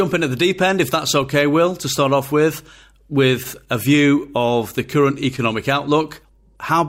jump in at the deep end, if that's okay, Will, to start off with, with a view of the current economic outlook. How